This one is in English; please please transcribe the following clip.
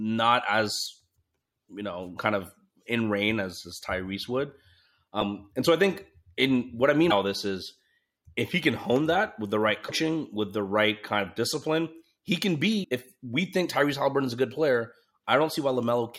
not as, you know, kind of in rain as, as Tyrese would. Um, and so I think in what I mean all this is if he can hone that with the right coaching, with the right kind of discipline, he can be, if we think Tyrese Halliburton is a good player, I don't see why LaMelo